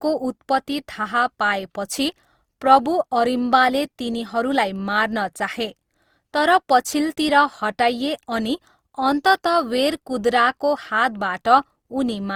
उत्पत्ति थाहा पाएपछि, प्रबू अरिम्बाले तिनीहरूलाई मार्न चाहे, तर पछिल्तिर हटाइए अनि अन्ततः वेरकुदराको हातबाट उनी